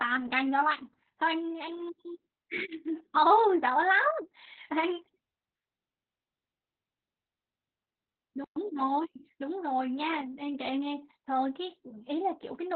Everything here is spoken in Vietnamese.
tàn canh gió lạnh. Thôi anh anh ồ dở lắm. Anh đúng rồi, đúng rồi nha. Em kể nghe. Thôi cái ý là kiểu cái nội